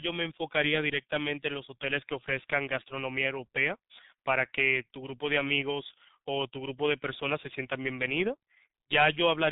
yo me enfocaría directamente en los hoteles que ofrezcan gastronomía europea para que tu grupo de amigos o tu grupo de personas se sientan bienvenidos, Ya yo hablaría